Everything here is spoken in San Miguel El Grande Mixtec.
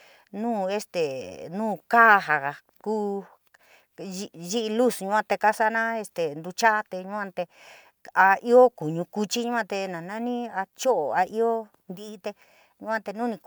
nu kaa jaa kuu yi’i luz yua te kasalana este ntucha’a te yua te, a ioo kuñu kuchi yuate na nani, a cho’o a ioo nti’i te yua te nuu ni